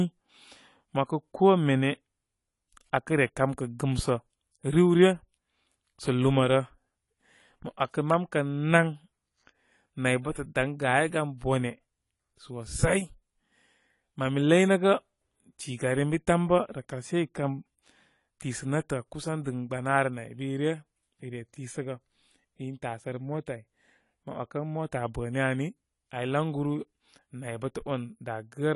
Mə 'wakə ko mene akə re kamkə' giplusmsə riwryə sə' lumarə. Mə wakə mam kən nanturn, naybətə daŋ gaye gan bone sosai. Man mi ləy nəgə, cigari ən bi tan bə rəkal sai i kən tisə netə' kusan diplusn gbanaarə narbi rye ire tisəgə. in tasərə mota mə 'wakə ən mata ay bə' ni ani. Ay laŋguni, naybətə on də, gərə.